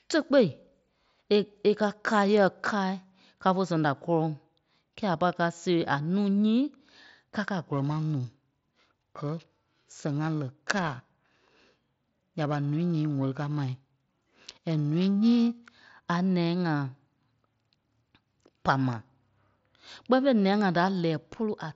tekpei é- é ká káa yɛ̂ɛ káai káfe sɛŋ da kɔ́lɔŋ. Kɛ́ɛ a pâi ká siɣêi a núu nyíi kákɛ a gɔlɛ ma nuu gɛ́ sãŋa lɛ kâa. Ǹya ɓa ǹúui nyii ŋ̀wɛli káa mai and ǹúui nyíi a ǹɛi ŋa pâ ma. Kpɛ́ni fêi nɛyâa ŋa dâa lɛ̀ɛ pôlu a